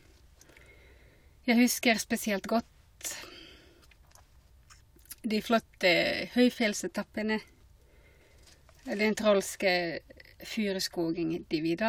Jeg husker spesielt godt de flotte høyfjellsetappene eller den trolske furuskogen i Dividalen.